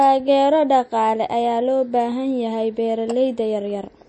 Taageero dhaqaale ayaa loo baahan yahay beeralayda yaryar.